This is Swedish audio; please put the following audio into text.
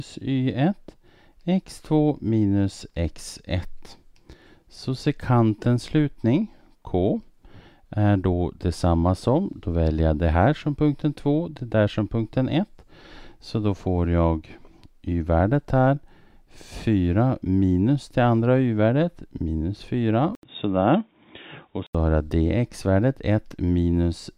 y1 x2 minus x1. Så sekantens slutning, k, är då detsamma som, då väljer jag det här som punkten 2, det där som punkten 1. Så då får jag y-värdet här, 4 minus det andra y-värdet, minus 4, sådär. Och så har jag dx-värdet 1 minus